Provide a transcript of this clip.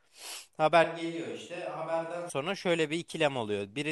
Haber geliyor işte. Haberden sonra şöyle bir ikilem oluyor. Biri